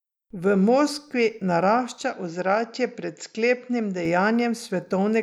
V Moskvi narašča ozračje pred sklepnim dejanjem svetovnega